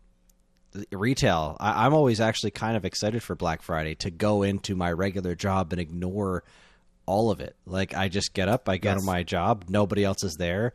retail, I, I'm always actually kind of excited for Black Friday to go into my regular job and ignore all of it. Like I just get up, I go yes. to my job. Nobody else is there.